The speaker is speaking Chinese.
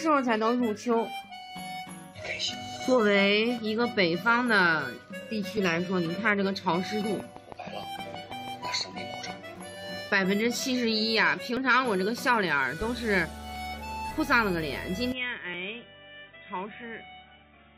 时候才能入秋？作为一个北方的地区来说，你看这个潮湿度。我白了。那生命保障百分之七十一呀！平常我这个笑脸都是哭丧了个脸，今天哎，潮湿